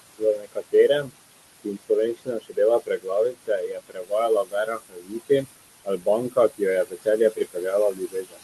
Za nekatere, ki jim slovenščina še dela preglavice, je prevajala Vera Haliti, Albanka, ki jo je v Celje pripeljala ljubezen.